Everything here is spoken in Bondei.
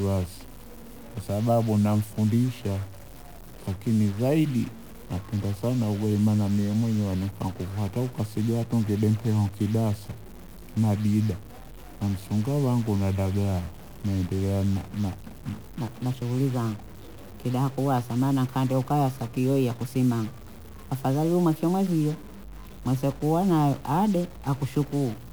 wasiwasi kwa sababu namfundisha akini zaidi apenda sana ugayi maana mie mwenye wanfaa kuvaatuka au kasegaha tuhu ngede keo kidasa nadida na msunga wangu na dagaa naendelea na- na- na- na shughuli zangu kidaha kuwasa maana nkande ukahasa kio ya kusimama, afadhali umweke mwezio mwese kuona hayo ade akushukuyu